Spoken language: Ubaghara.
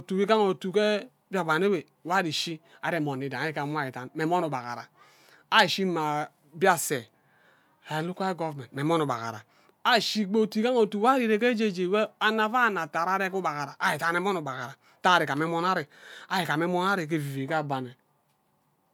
atu igaha otu ke mbakpan enwe nwo erishi ari emon nwi idugi igam mme emon ubaghara ashi ma biase ja ke local government mme emon ubeghara otu igaha otu ari shi shi nwo anna avai anno atad are mme ja ari idan emon nne ubaghara ari igam enon ari ge evivik ke abami